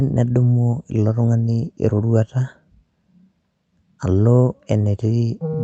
nedumu ilo tung'ani eroruata nelo enetii